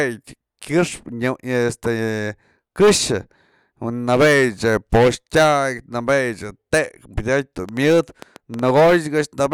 pedyë kyëxpë. este këxë nabedyë je po'oxtyak, nëbedyä je tek tijatyë du myëdë, nakoyë këx